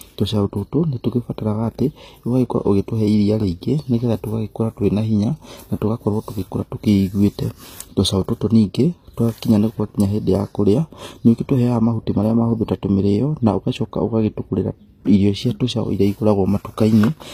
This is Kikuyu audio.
Tũcaũ tũtũ nĩ tũgĩbataraga atĩ ũgagĩkorwo ũgĩtũhe iria rĩingĩ nĩgetha tũgagĩkũra twĩna hinya, na tũgakorwo tũgĩkũra twĩigwĩte. Tũcaũ tũtũ nĩngĩ twakinya nĩ gwakĩnya hĩndĩ ya kũrĩa, nĩ ũgĩtũheaga mahuti marĩa mahũthũ ta tũmĩrĩo, na ũgacoka ũgagĩtũgũrĩra irio cia tũcaũ irĩa igũragwo matuka-inĩ,